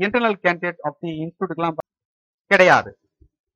internal candidate of the இன்ஸ்டியூட்டுக்கெல்லாம் கிடையாது